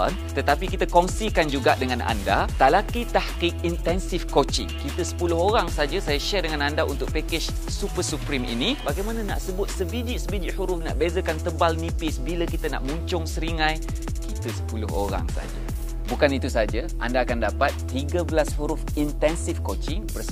tetapi kita kongsikan juga dengan anda Talaki Tahqiq Intensive Coaching. Kita 10 orang saja saya share dengan anda untuk package Super Supreme ini. Bagaimana nak sebut sebiji-sebiji huruf nak bezakan tebal nipis bila kita nak muncung seringai? Kita 10 orang saja. Bukan itu saja, anda akan dapat 13 huruf intensif coaching bersama